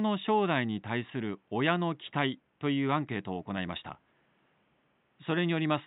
の将来に対する親の期待というアンケートを行いました。それによります